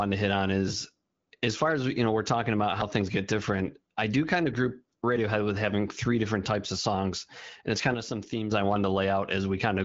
wanted to hit on is as far as you know, we're talking about how things get different. I do kind of group Radiohead with having three different types of songs, and it's kind of some themes I wanted to lay out as we kind of